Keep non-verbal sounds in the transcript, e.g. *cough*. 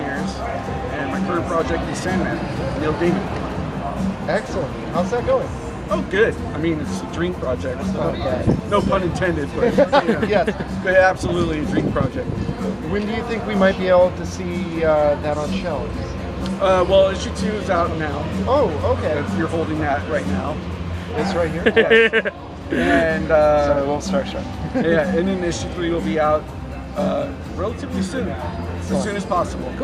years. And my current project is Sandman, Neil Gaiman. Excellent. How's that going? Oh, good. I mean, it's a dream project. So. Oh, no pun intended, but *laughs* you know, yes, but absolutely a dream project. When do you think we might be able to see uh, that on shelves? Uh, well, issue two is out now. Oh, okay. If you're holding that right now. This right here. Yes. and uh, Sorry, we'll start short. yeah, and then issue three will be out uh, relatively soon, as soon as possible.